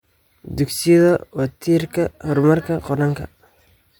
Dugsiyada waa tiirkii horumarka qaranka.